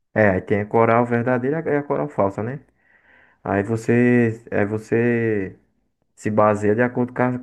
É, aí tem a coral verdadeira e a coral falsa, né? Aí você, aí você se baseia de acordo com as,